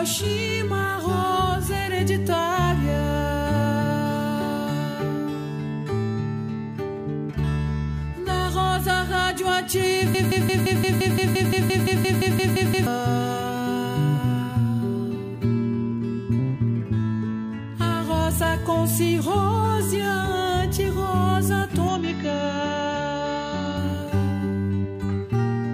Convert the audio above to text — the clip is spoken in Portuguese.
Hiroshima hereditária. Na rosa radioativa, A rosa com cirrose, a anti-rosa atômica.